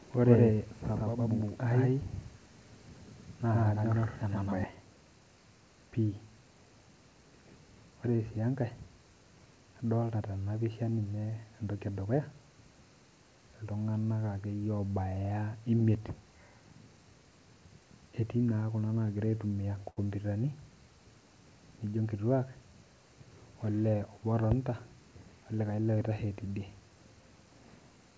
Ore sababu aai nakanyor enabae pii ore si enkare kadolita tenapisha entoki edukuya ltunganak akeyie obaya imiet etii na kuna nagira aitumia nkomputani nijo nkituak olee obo otonta olee obo oitashe tidie